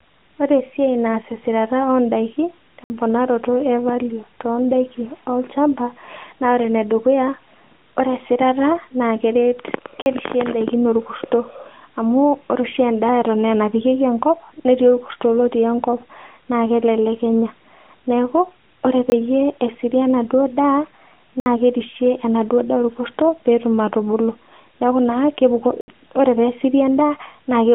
Ore esiai naas esirata oo ndaiki teponaroto e value toondaiki olchamba naa ore enedukuya, ore esirata naa keret, kerishie indaiki orkurto amu ore oshi endaa eton aa enapikieki enkop netii orkurto lotii enkop naa kelelek enya. Neeku ore peyie esiri enaduo daa naa kerishie enaduo daa orkurto peetum atubulu. Neeku naa kepuku, ore peesiri endaa naa